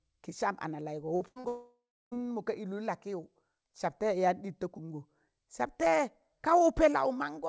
kị sam ana laịgẹ wụpọngọnka mok ka ịllụnọn la kịwụ sab taịyẹ yaan ɗịt ta kụmgọ sab taịzẹ ka wụpẹ lau mankọm